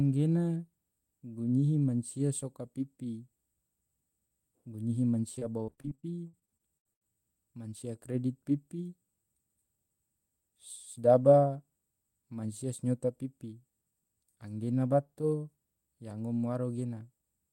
gena gunyihi mansia soka pipi gunyihi mansia bau pipi, mansia kredit pipi, sedaba mansia senyota pipi anggena bato yang ngom waro gena.